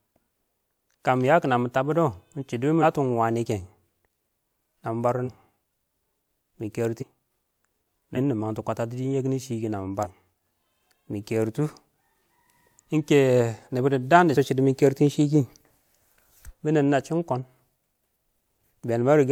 ksə mɪ yə kɔ nami tabudɔ ɪng shɪdɔ wɪɪn nwətɔ ɪng wani kɛ nə mɪ bər ddɪ mɪ kertu nɪ məngtɔ kwətətɔ yɛshɪ, nə mɪ bərshɪn mi kertɔ ɪnkɛ nɪbbʊ dɪ dən shɪ shɪdɪ mɪ kɛrɪtʊ shɪ bɪne̱n nən sɪn kɔn bɛrɛ bə rɪgən